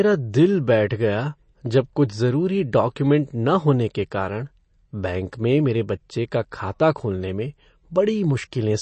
दिल बैठ गया जब कुछ जरूरी डॉक्युमेंट न होने के कारण बैंक में मेरे बच्चे का खाता खोलने में बड़ी मुश्किलें